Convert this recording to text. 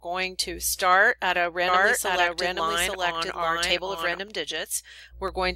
going to start at a randomly selected line on our table of random digits. We're going